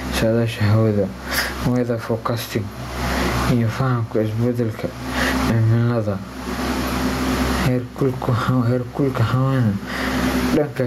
saadaasha hawada weather forecasting iyo fahamka isbeddelka cimilada. Heerkulka hawada, dhanka